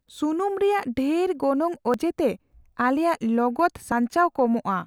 ᱥᱩᱱᱩᱢ ᱨᱮᱭᱟᱜ ᱰᱷᱮᱨ ᱜᱚᱱᱚᱝ ᱚᱡᱮᱛᱮ ᱟᱞᱮᱭᱟᱜ ᱞᱚᱜᱚᱫ ᱥᱟᱧᱪᱟᱣ ᱠᱚᱢᱚᱜᱼᱟ ᱾